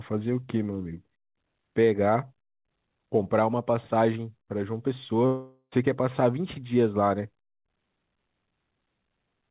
fazer o quê, meu amigo? Pegar, comprar uma passagem para João Pessoa. Você quer passar 20 dias lá, né?